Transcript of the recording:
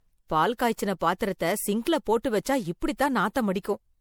பால் காய்ச்சின பாத்திரத்த சிங்க்ல போட்டு வெச்சா இப்படித்தான் நாத்தம் அடிக்கும்.